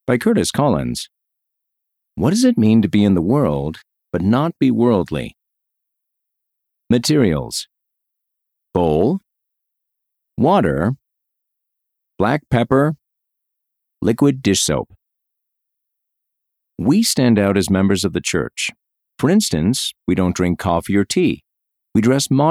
by Curtis Collins. What does it mean to be in the world but not be worldly? Materials Bowl, Water, Black pepper, Liquid dish soap. We stand out as members of the church. For instance, we don't drink coffee or tea. We dress